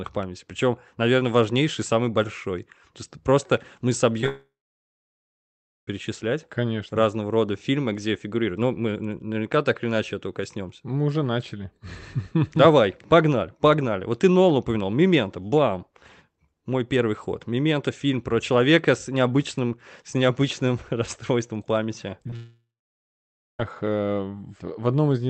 памяти. Причем, наверное, важнейший, самый большой. То есть просто мы собьемся перечислять Конечно. разного рода фильмы, где фигурируют. Ну, мы наверняка так или иначе этого коснемся. Мы уже начали. Давай, погнали, погнали. Вот ты Нолан упомянул, Мимента, бам, мой первый ход. Мементо фильм про человека с необычным, с необычным расстройством памяти. Да, днях э, в одном из